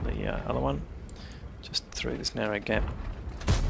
the uh, other one. Just through this narrow gap.